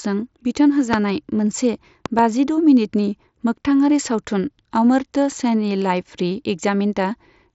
बिथोन होजानाय मोनसे बाजिद' मिनिटनि मोगथाङारि सावथुन 'अमर्त्य सेन ए लाइफ री एग्जामिन्ड'आ